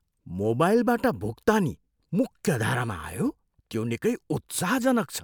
मोबाइलबाट भुक्तानी मुख्यधारामा आयो त्यो निकै उत्साहजनक छ।